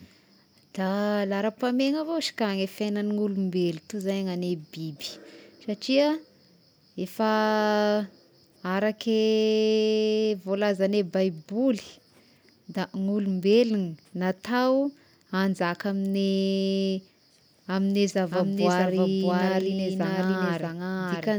Da laharam-pahamegna vao izy ka ny fiaignan'olombelo toy izay ny agny biby satria efa arake voalazagne baiboly da ny olombegna natao hanjaka amin'ny amin'ny zavaboary naharian'gne zanahary, dikagn'izay